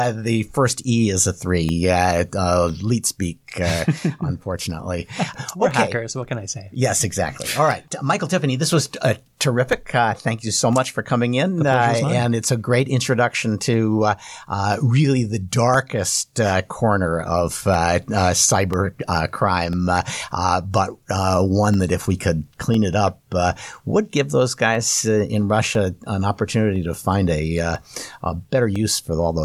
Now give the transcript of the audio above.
the first E is a three. Uh, uh leet speak uh, unfortunately. We're okay. hackers. What can I say? Yes, exactly. All right. Michael Tiffany, this was a uh, terrific. Uh, thank you so much for coming in. Uh, and it's a great introduction to uh, really the darkest corner of cyber crime, but one that if we could clean it up would give those guys in Russia an opportunity to find a, a better use for all those